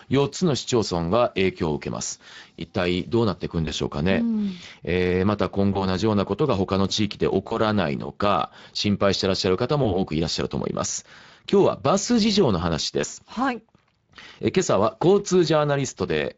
4つの市町村が影響を受けます。一体どうなっていくんしょうかね、うん、えー、また今同じようなことが他の地域で起こらないのか心配してらっしゃる方も多くいらっしゃると思います今日はバス事情の話です、はい、え今朝は交通ジャーナリストで、